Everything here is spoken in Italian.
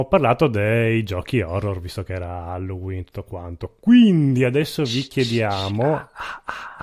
parlato dei giochi horror, visto che era Halloween e tutto quanto. Quindi adesso vi chiediamo... Ah, ah,